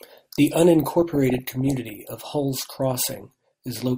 The unincorporated community of Hulls Crossing is